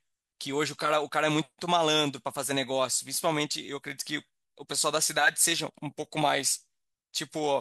Que hoje o cara, o cara é muito malandro para fazer negócio. Principalmente, eu acredito que o pessoal da cidade seja um pouco mais, tipo,